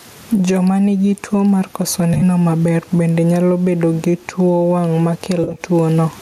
Joma nigi tuwo mar koso neno maber bende nyalo bedo gi tuo wang' mokelo tuwono.